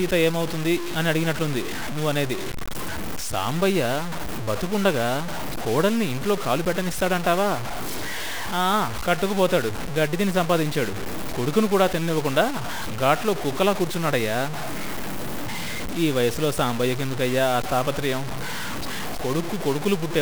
సీత ఏమవుతుంది అని అడిగినట్లుంది నువ్వనేది సాంబయ్య బతుకుండగా కోడల్ని ఇంట్లో కాలు పెట్టనిస్తాడంటావా కట్టుకుపోతాడు గడ్డి తిని సంపాదించాడు కొడుకును కూడా తిన్నివ్వకుండా ఘాట్లో కుక్కలా కూర్చున్నాడయ్యా ఈ వయసులో సాంబయ్యకెందుకయ్యా ఆ తాపత్రయం కొడుక్కు కొడుకులు పుట్టే